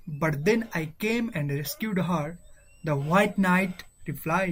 but then I came and rescued her!’ the White Knight replied.